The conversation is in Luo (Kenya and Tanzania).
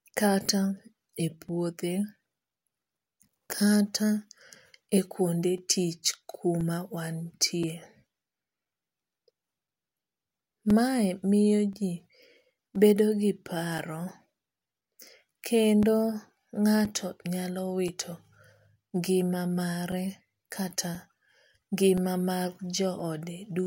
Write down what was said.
kata e puothe kata kuonde tich kuma wantie. Mae miyo ji bedo gi paro kendo ng'ato nyalo wito ngima mare kata ngima mag joode